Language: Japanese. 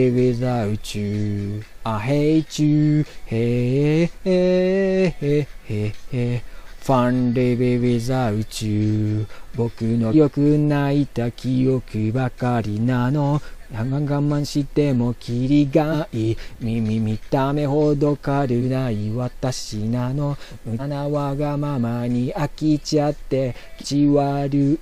without you I hate you Hey Hey ファンレベウェザー宇宙僕の憶泣いた記憶ばかりなの我慢してもキリがない耳見た目ほど軽ない私なの無なわがままに飽きちゃってち悪